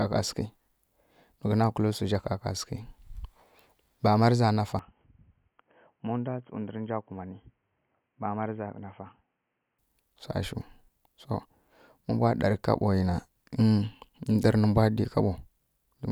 ɦaaɦaa sǝghi nǝ ghuna kǝli suzja ɦaaɦaa sǝghi bama rǝza nafa ma ndwa tsǝ ndwi rǝnja kumani bama riza nafa wsashu ma mbwa ɗari kaɓo na ndǝr nǝmbwa di kaɓo